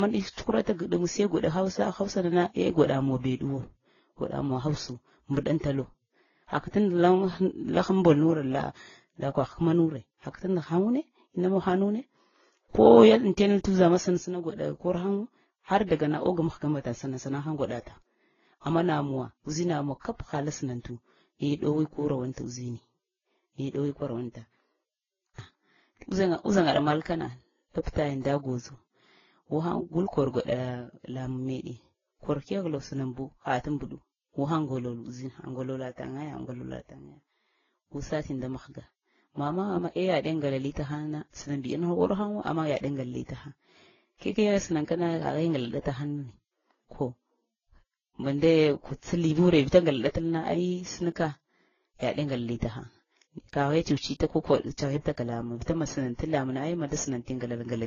tskurata guɗmussə sai gwaɗa hausa, hausanana aəh gwaɗa muwa befow gwaɗa muswa hausa mbɗaŋtalo haka ta nagh lah la han mbol nure la lakwah kmanure laka ta nagh ta haŋne ina mun haŋgnune ko ya anmtanaltuzan sansna gwaɗa tkor haŋge har dagana oga mahganmbatan sanansana haŋg gwaɗa tan amma namuwa uzinawa kap haha snantao nayee ɗowe kwarawune uzini, naye ɗowe kwarawanta aəh uzan uzan mal kana lap ta yən da gwozo gu han gul kor gwaɗa lamaŋ meɗe kor keghe lo snanbo ha tambɗawo gu haŋg ngulolo uzinha ngalolato gu satin da manga mama madi yaɗe ngalahtaha na snanbi ina kar haŋgwo amma yaɗe ngala litahaŋ kakeghe snanka kaghe nglaɗa han ne koh til bule re vita ngladatal na ai tsnka yaɗe nglale tahaŋ kaghe stusteta ko kal stagheebla lamaŋ vita ma snante lamaŋna, aəh mada snantee nglala nglita